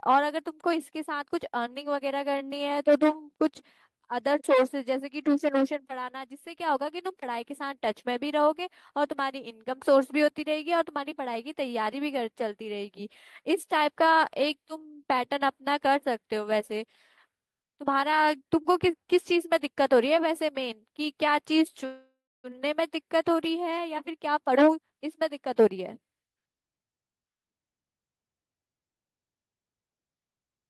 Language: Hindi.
और अगर तुमको इसके साथ कुछ अर्निंग वगैरह करनी है तो तुम कुछ अदर सोर्सेज जैसे कि ट्यूशन व्यूशन पढ़ाना जिससे क्या होगा कि तुम पढ़ाई के साथ टच में भी रहोगे और तुम्हारी इनकम सोर्स भी होती रहेगी और तुम्हारी पढ़ाई की तैयारी भी कर चलती रहेगी इस टाइप का एक तुम पैटर्न अपना कर सकते हो वैसे तुम्हारा तुमको किस किस चीज में दिक्कत हो रही है वैसे मेन कि क्या चीज चुनने में दिक्कत हो रही है या फिर क्या पढ़ूं इसमें दिक्कत हो रही है